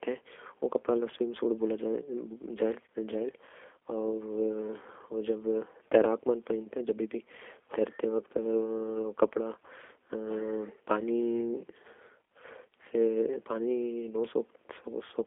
ओला swimming suit कहथे। जो तैराक मन ला डूबे से बचाथे। काबर की ओ कपड़े ऐसा रहेल।